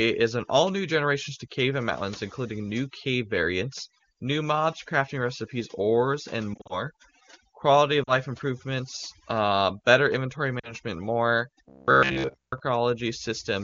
is an all new generations to Cave and Mountains, including new cave variants, new mobs, crafting recipes, ores, and more. Quality of life improvements, uh, better inventory management, more. A brand new archaeology system